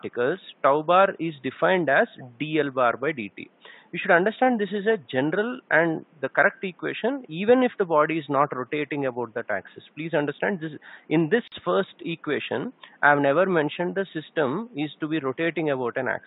particles, tau bar is defined as dl bar by dt. You should understand this is a general and the correct equation, even if the body is not rotating about that axis. Please understand this. In this first equation, I have never mentioned the system is to be rotating about an